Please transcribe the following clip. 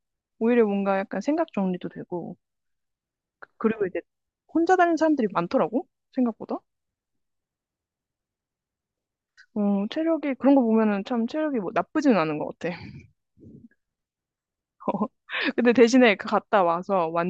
오히려 뭔가 약간 생각 정리도 되고 그리고 이제 혼자 다니는 사람들이 많더라고 생각보다. 어, 체력이, 그런 거 보면은 참 체력이 뭐 나쁘진 않은 것 같아. 근데 대신에 그 갔다 와서 완전